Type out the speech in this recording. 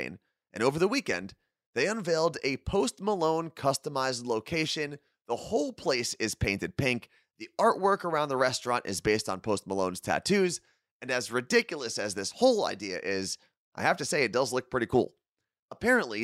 chain. And over the weekend, they unveiled a Post Malone customized location. The whole place is painted pink. The artwork around the restaurant is based on Post Malone's tattoos. And as ridiculous as this whole idea is, I have to say it does look pretty cool. Apparently,